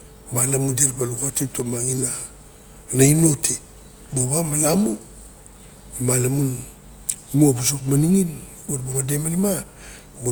Malamun diraba lukautim tumangin ana ino te. Moxawa malamu malamun imu a wisok mo ningin mura ba wade manima